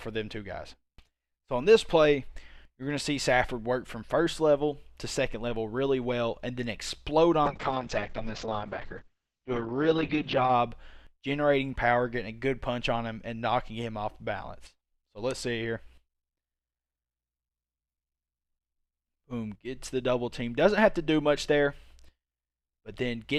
for them two guys. So on this play, you're going to see Safford work from first level to second level really well and then explode on contact on this linebacker. Do a really good job generating power, getting a good punch on him, and knocking him off balance. So let's see here. Boom, gets the double team. Doesn't have to do much there, but then gets